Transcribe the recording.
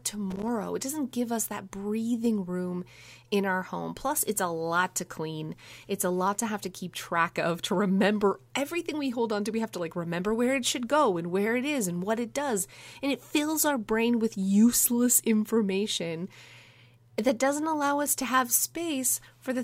tomorrow. It doesn't give us that breathing room in our home. Plus, it's a lot to clean. It's a lot to have to keep track of, to remember everything we hold on to. We have to like remember where it should go and where it is and what it does. And it fills our brain with useless information that doesn't allow us to have space for the